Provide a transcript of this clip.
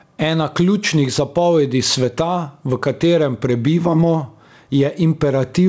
Ena ključnih zapovedi sveta, v katerem prebivamo, je imperativ